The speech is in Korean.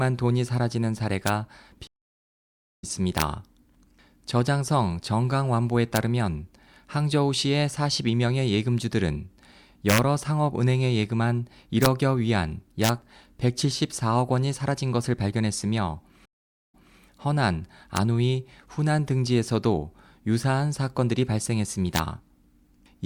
돈이 사라지는 사례가 있습니다. 저장성 정강완보에 따르면 항저우시의 42명의 예금주들은 여러 상업은행에 예금한 1억여 위안 약 174억 원이 사라진 것을 발견했으며 허난, 안우이, 후난 등지에서도 유사한 사건들이 발생했습니다.